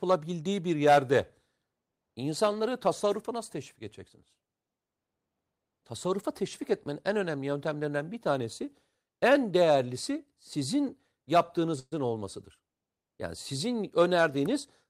yapılabildiği bir yerde insanları tasarrufa nasıl teşvik edeceksiniz? Tasarrufa teşvik etmenin en önemli yöntemlerinden bir tanesi, en değerlisi sizin yaptığınızın olmasıdır. Yani sizin önerdiğiniz